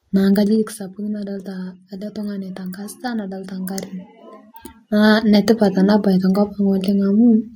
naa nkajijik sapukin nadolita oltungani oitangasita nadolita ingharn naa inetipata kuna tokiting tenkop amu